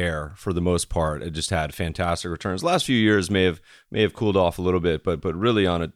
tear for the most part. It just had fantastic returns. Last few years may have may have cooled off a little bit, but but really on a